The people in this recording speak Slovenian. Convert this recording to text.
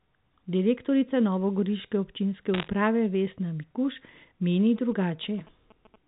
Direktorica novogoriške občinske uprave Vesna Mikuž meni drugače.